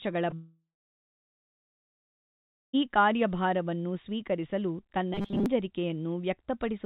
ಈ ಕಾರ್ಯಭಾರವನ್ನು ಸ್ವೀಕರಿಸಲು ತನ್ನ ಹಿಂಜರಿಕೆಯನ್ನು ವ್ಯಕ್ತಪಡಿಸುತ್ತಾನೆ.